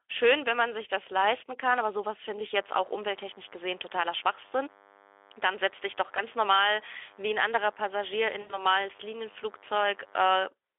schön, wenn man sich das leisten kann, aber sowas finde ich jetzt auch umwelttechnisch gesehen totaler Schwachsinn. Dann setz dich doch ganz normal wie ein anderer Passagier in normales Linienflugzeug. Äh,